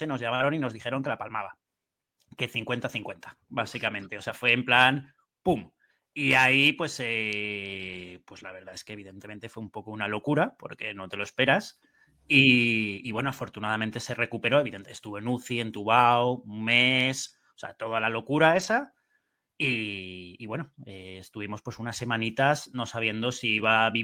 nos llevaron y nos dijeron que la palmaba. Que 50-50, básicamente. O sea, fue en plan, ¡pum! Y ahí, pues, eh, pues la verdad es que evidentemente fue un poco una locura, porque no te lo esperas. Y, bueno, afortunadamente se recuperó, evidentemente estuvo en UCI, entubado, un mes, o sea, toda la locura esa. Y, bueno, eh, estuvimos pues unas semanitas no sabiendo si iba a